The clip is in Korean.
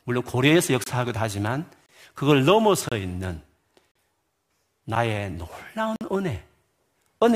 물론 고려해서 역사하기도 하지만 그걸 넘어서 있는 나의 놀라운 은혜, 은혜로